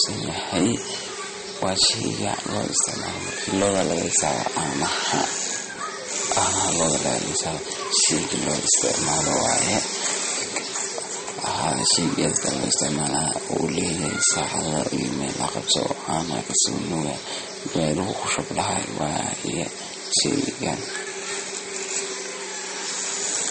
kusabsanyahay wa shey loistacmalo lotha lagaliso canahaa ah sheyga loistacmalo wayee Haa sheygas aya laguistacmala uleyahay sacatha iyo Mel laqabsatho ha sheygas aya lositacmala uleyahay Mel laqabsatho